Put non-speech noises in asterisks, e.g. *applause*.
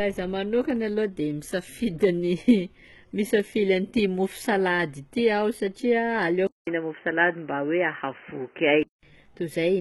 Raha izaho manokany aloha de misafidy ny *laughs* misafily an'ty mofo salady ity aho satria aleoko mihina mofo salady mba hoe ahavoky ahy toy zay